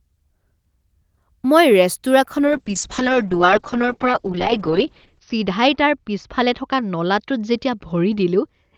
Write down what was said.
মই ৰেস্তোৰাঁখনৰ পিছফালৰ দুৱাৰখনৰ পৰা ওলাই গৈ চিধাই তাৰ পিছফালে থকা নলাটোত যেতিয়া ভৰি দিলোঁ